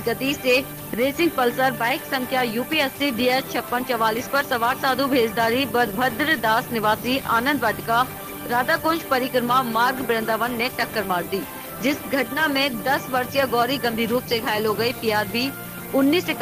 गति से racing Pulsar bike संख्या यूपी अस्सी डी एच छप्पन चौवालीस आरोप सवार साधु भेजदारी बदभद्र दास निवासी आनंद वाटिका राधा कुंज परिक्रमा मार्ग वृंदावन ने टक्कर मार दी जिस घटना में 10 वर्षीय गौरी गंभीर रूप से घायल हो गई पीआरबी उन्नीस